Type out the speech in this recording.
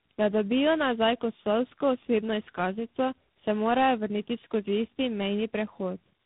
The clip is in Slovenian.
Da dobijo nazaj kosovsko osebno izkaznico, se morajo vrniti skozi isti mejni prehod.